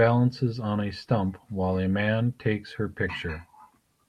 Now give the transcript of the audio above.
balances on a stump while a man takes her picture.